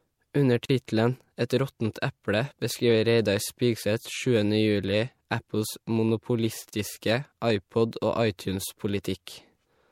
Under tittelen "Et råttent eple" beskriver Reidar Spigseth 7. juli Apples monopolistiske iPod- og iTunes-politikk.